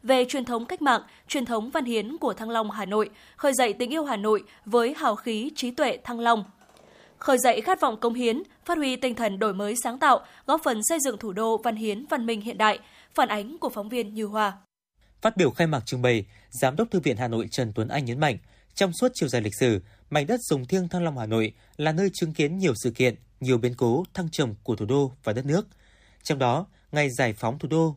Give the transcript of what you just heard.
về truyền thống cách mạng, truyền thống văn hiến của Thăng Long Hà Nội, khơi dậy tình yêu Hà Nội với hào khí trí tuệ Thăng Long khởi dậy khát vọng công hiến, phát huy tinh thần đổi mới sáng tạo, góp phần xây dựng thủ đô văn hiến văn minh hiện đại, phản ánh của phóng viên Như Hoa. Phát biểu khai mạc trưng bày, Giám đốc Thư viện Hà Nội Trần Tuấn Anh nhấn mạnh, trong suốt chiều dài lịch sử, mảnh đất dùng thiêng Thăng Long Hà Nội là nơi chứng kiến nhiều sự kiện, nhiều biến cố thăng trầm của thủ đô và đất nước. Trong đó, ngày giải phóng thủ đô